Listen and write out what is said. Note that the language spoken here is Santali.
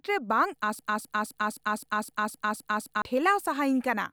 ᱨᱮ ᱵᱟᱝ ᱟᱸᱥᱚᱜ ᱴᱷᱮᱞᱟᱣ ᱥᱟᱦᱟᱤᱧ ᱠᱟᱱᱟ ᱾